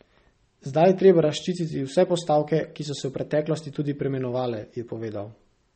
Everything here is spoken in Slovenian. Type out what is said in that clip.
Zdaj je treba razčistiti vse postavke, ki so se v preteklosti tudi preimenovale, je povedal.